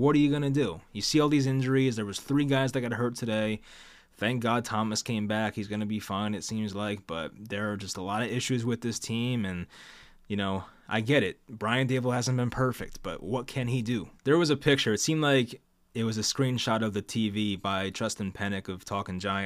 what are you going to do? You see all these injuries. There was three guys that got hurt today thank God Thomas came back. He's going to be fine, it seems like. But there are just a lot of issues with this team. And, you know, I get it. Brian Daboll hasn't been perfect, but what can he do? There was a picture. It seemed like it was a screenshot of the TV by Justin Penik of Talking Giants